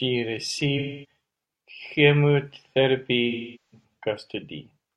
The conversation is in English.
She received chemotherapy custody.